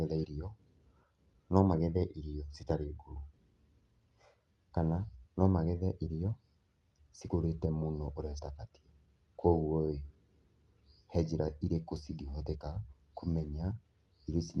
magetha irio, no magethe irio citarĩ ngũrũ, kana no magethe irio cikũrĩte mũno ũrĩa citabatiĩ, koguo ĩ, he njĩra irĩkũ cingĩhũthĩka kũmenya irio ici